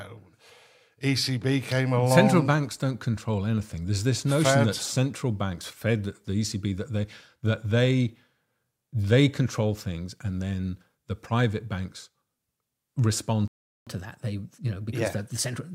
Well, ECB came along. Central banks don't control anything. There's this notion Fed. that central banks, Fed, the ECB, that they that they they control things, and then the private banks respond to that. They you know because yeah. the central.